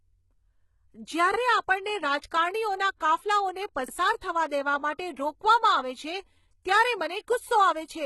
જ્યારે આપણને રાજકારણીઓના કાફલાઓને પસાર થવા દેવા માટે રોકવામાં આવે છે ત્યારે મને ગુસ્સો આવે છે.